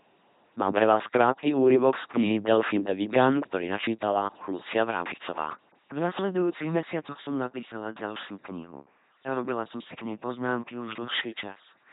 Mám pre vás krátky úryvok z knihy Delphine de Vigan, ktorý načítala Lucia Vrábricová. V nasledujúcich mesiacoch som napísala ďalšiu knihu. Robila som si k nej poznámky už dlhší čas.